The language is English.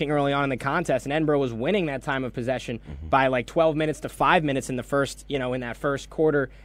early on in the contest, and Edinboro was winning that time of possession mm-hmm. by like 12 minutes to five minutes in the first, you know, in that first quarter